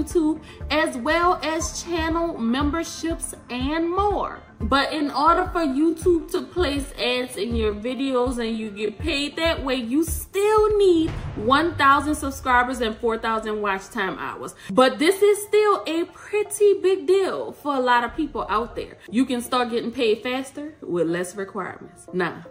YouTube, as well as channel memberships and more. But in order for YouTube to place ads in your videos and you get paid that way, you still need 1,000 subscribers and 4,000 watch time hours. But this is still a pretty big deal for a lot of people out there. You can start getting paid faster with less requirements. Now,